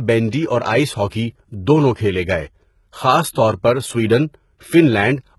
bandy اور ice hockey دونوں کھیلے گئے، خاص طور پر سویڈن، فن لینڈ